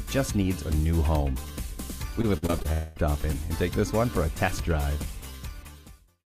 it just needs a new home. We would love to have stop in and take this one for a test drive.